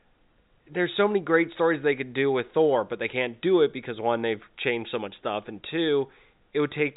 There's so many great stories they could do with Thor, but they can't do it because one, they've changed so much stuff, and two, it would take